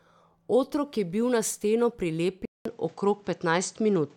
Otrok je bil na steno prilepljen okrog petnajst minut.